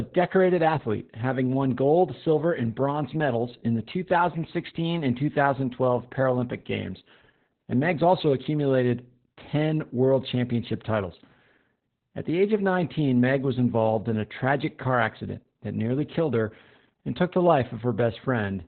decorated athlete, having won gold, silver, and bronze medals in the 2016 and 2012 Paralympic Games. And Meg's also accumulated 10 world championship titles. At the age of 19, Meg was involved in a tragic car accident that nearly killed her and took the life of her best friend.